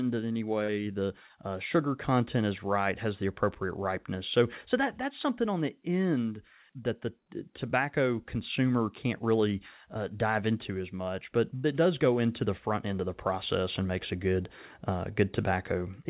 in any way, the uh, sugar content is right, has the appropriate ripeness. So, so that that's something on the end end that the tobacco consumer can't really uh, dive into as much, but but it does go into the front end of the process and makes a good uh, good tobacco.